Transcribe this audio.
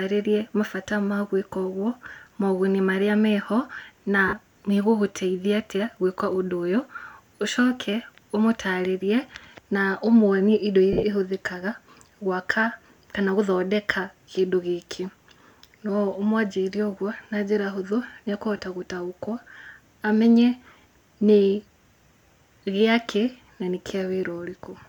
ũmũtarĩrie mabata ma gwĩka ũguo, maũguni marĩa meho, na ĩgũgũtaithia atĩa gwĩka ũndũ ũyũ, ũcoke ũmũtarĩrie na ũmwonie indo iria ihũthĩkaga gwaka kana gũthondeka kĩndũ gĩkĩ. No ũmwanjĩirie ũguo na njĩra hũthũ, nĩ ekũhota gũtaũkwo, amenya nĩ gĩakĩ na nĩ kĩa wĩra ũrĩkũ.